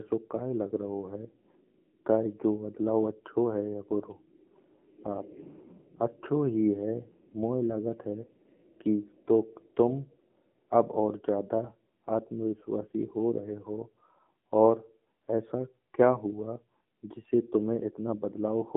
ऐसो काये लग रहो है कहे जो बदलाव अच्छा है या बुरो आप अच्छा ही है। मोये लागत है कि तो तुम अब और ज्यादा आत्मविश्वासी हो रहे हो और ऐसा क्या हुआ जिसे तुम्हें इतना बदलाव